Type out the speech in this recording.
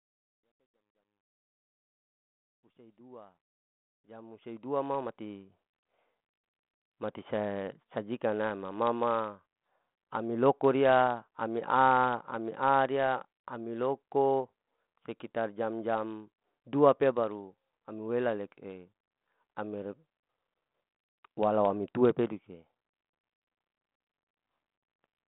pea saja jam-jam husae dua, jam husae dua ma mati, mati sajikan na ma ma ami loko riya ami'a, ami'a riya ami loko sekitar jam-jam dua pea baru ami wela leke amir walau ami tua peduke.